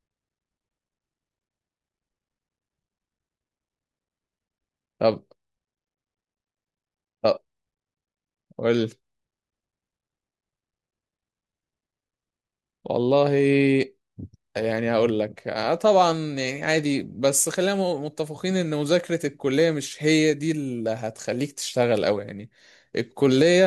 طب طب قول لي والله يعني هقول لك آه، طبعا يعني عادي بس خلينا م- متفقين ان مذاكرة الكلية مش هي دي اللي هتخليك تشتغل قوي يعني الكلية